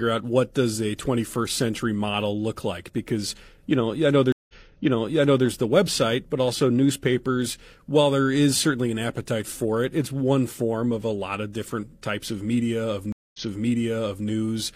out what does a 21st century model look like because you know I know there's the website but also newspapers while there is certainly an appetite for it it's one form of a lot of different types of media of news